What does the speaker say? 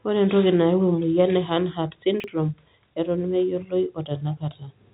Ore entoki nayau emoyian e Hanhart syndrome eton meyioloi otenakata.